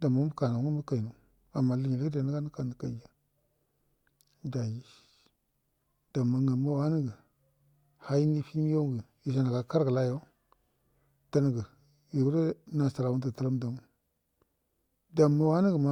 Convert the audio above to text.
damma mukanau nga mukai nau amma lugu ngu gəde nəga həka nukai ja daji damma ngamma wannə ngə ainifi migau ngə ishanəga karə gəlayo dangə gagudo nashana nguudə təlan ndamu damma wannəngə